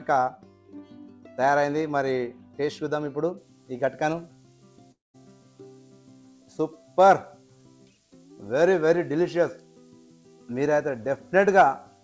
గట్క తయారైంది మరి టేస్ట్ చూద్దాం ఇప్పుడు ఈ గట్కను సూపర్ వెరీ వెరీ డెలిషియస్ మీరైతే డెఫినెట్గా